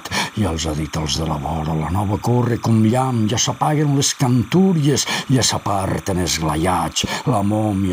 i els ha dit els de la vora, la nova corre com llamp, ja s'apaguen les cantúries, ja s'aparten esglaiats, la mòmia